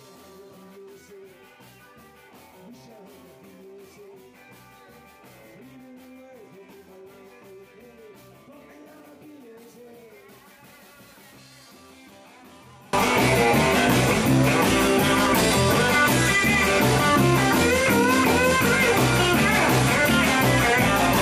show the music.